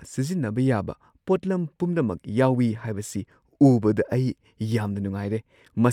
ꯁꯤꯖꯤꯟꯅꯕ ꯌꯥꯕ ꯄꯣꯠꯂꯝ ꯄꯨꯝꯅꯃꯛ ꯌꯥꯎꯋꯤ ꯍꯥꯏꯕꯁꯤ ꯎꯕꯗ ꯑꯩ ꯌꯥꯝꯅ ꯅꯨꯡꯉꯥꯏꯔꯦ ꯫